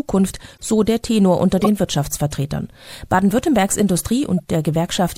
Zukunft, so der Tenor unter den Wirtschaftsvertretern. Baden-Württembergs Industrie und der Gewerkschaft